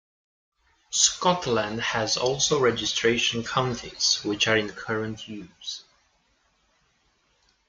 Scotland has also registration counties, which are in current use.